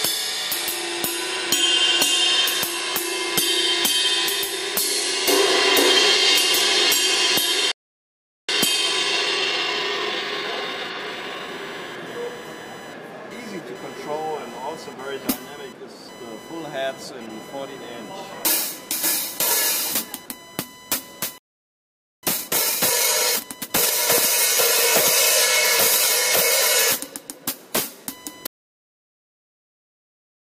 easy to control and also very dynamic is the full heads in 14 inch.